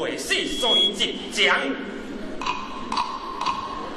袂死，水浸浆。